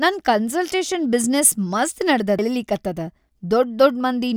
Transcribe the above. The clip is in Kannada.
ನನ್ ಕನ್ಸಲ್ಟೇಷನ್‌ ಬಿಸಿನೆಸ್ ಮಸ್ತ್‌ ನಡದದ ಬೆಳಿಲಿಕತ್ತದ, ದೊಡ್‌ ದೊಡ್‌ ಮಂದಿನೂ